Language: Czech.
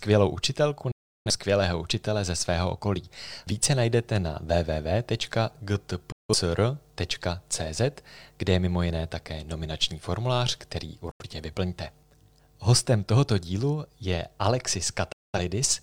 skvělou učitelku skvělého učitele ze svého okolí. Více najdete na www.gtpcr CZ, kde je mimo jiné také nominační formulář, který určitě vyplňte. Hostem tohoto dílu je Alexis Katakalidis,